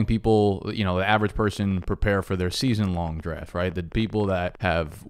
people, you know, the average person prepare for their season long draft, right? The people that have